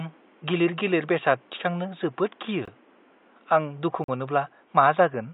गिलिर गिलिर बेसाद थिखांनो जोबोद गियो। आं दुखु मोनोब्ला मा जागोन?